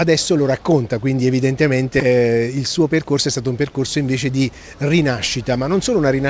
adesso lo racconta, quindi evidentemente eh, il suo percorso è stato un percorso invece di rinascita, ma non solo una